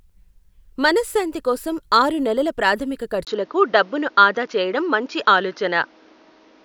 మనశ్శాంతి కోసం, ఆరు నెలల ప్రాథమిక ఖర్చులకు డబ్బును ఆదా చేయడం మంచి ఆలోచన.